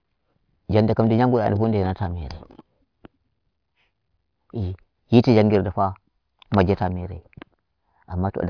njande kam nde njangu da fuu nde yanata mere. yite jangirde faa majjata mere, amma to a